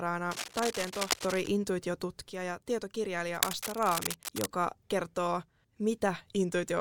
taiteen tohtori, intuitiotutkija ja tietokirjailija Asta Raami, joka kertoo, mitä intuitio